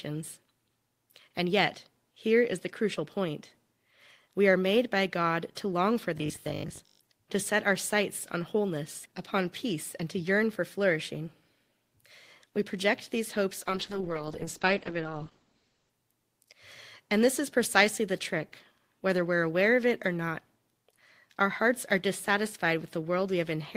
And yet, here is the crucial point we are made by God to long for these things, to set our sights on wholeness, upon peace, and to yearn for flourishing. We project these hopes onto the world in spite of it all. And this is precisely the trick, whether we're aware of it or not. Our hearts are dissatisfied with the world we have